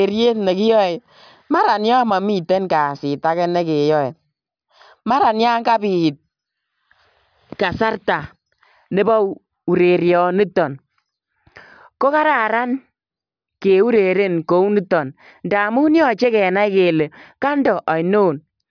ureriet nekiyae maran yaan mamiten kasiit agei neke yae maraa yaan kabiit kaaarta nebo urerian nitoon ko kararan keureren koi nitoon ndamuun yachei kenai kele kandoo ainoon